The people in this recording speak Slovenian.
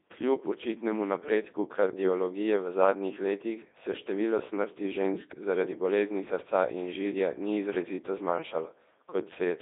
Kljub očitnemu napredku kardiologije v zadnjih letih se število smrti žensk zaradi bolezni srca in žilja ni izrazito zmanjšalo, kot se je